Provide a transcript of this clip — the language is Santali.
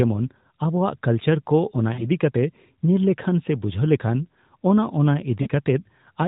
ᱡᱮᱢᱚᱱ ᱟᱵᱚᱣᱟᱜ ᱠᱟᱞᱪᱟᱨ ᱠᱚ ᱚᱱᱟ ᱤᱫᱤᱠᱟᱛᱮᱜ ᱧᱮᱞ ᱞᱮᱠᱷᱟᱱ ᱥᱮᱭ ᱵᱩᱡᱷᱟᱹᱣ ᱞᱮᱠᱷᱟᱱ, ᱚᱱᱟ ᱚᱱᱟ ᱤᱫᱤᱠᱟᱛᱮᱫ